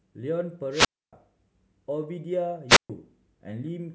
Leon Perera Ovidia Yu and Lim